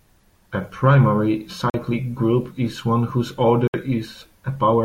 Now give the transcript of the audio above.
A primary cyclic group is one whose order is a power